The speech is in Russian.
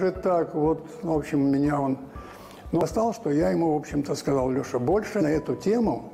же так? Вот, в общем, меня он ну, достал, что я ему, в общем-то, сказал, Леша, больше на эту тему,